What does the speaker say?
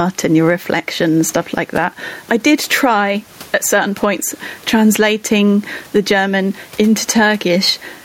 and your reflection, stuff like that. I did try at certain points translating the German into Turkish